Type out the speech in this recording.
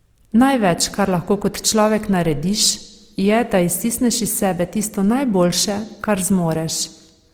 Največ, kar lahko kot človek narediš, je, da iztisneš iz sebe tisto najboljše, kar zmoreš.